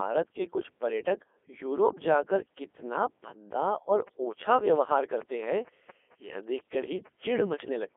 भारत के कुछ पर्यटक यूरोप जा कर कितना भद्दा और ओछा व्यवहार करते हैं, यह देख कर ही चिढ़ मचने लगती